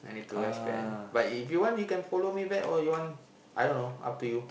I need to rush back but if you want you can follow me back or you want I don't know up to you